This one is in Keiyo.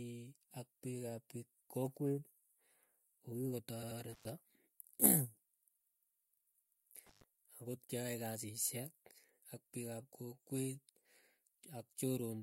ak piik ap kokwet kokitoreta, akot keae kasishek, ak piik ap kokwet ak choronok